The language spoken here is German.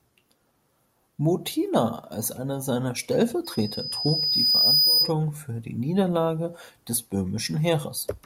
Mutina als einer seiner Stellvertreter trug die Verantwortung für die Niederlage des böhmischen Heeres.